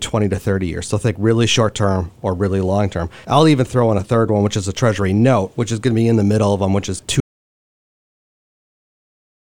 20 to 30 years. So think really short term or really long term. I'll even throw in a third one, which is a treasury note, which is going to be in the middle of them, which is two